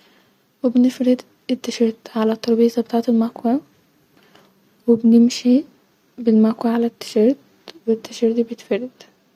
التيشرت-وبنفر-د-التيشرت علي الترابيزه بتاعت الماكوه-وبنمشي بالموكه علي التيشرت-والتيشرت بيتفرد